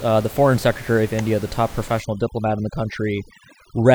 uh, the foreign secretary of India, the top professional diplomat in the country, read